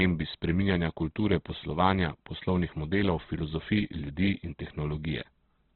omembi spreminjanja kulture poslovanja, poslovnih modelov, filozofij, ljudi in tehnologije?